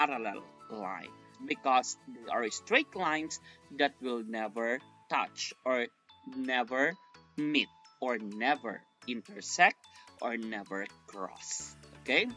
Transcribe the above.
parallel line because there are straight lines that will never touch or never meet or never intersect or never cross. Okay,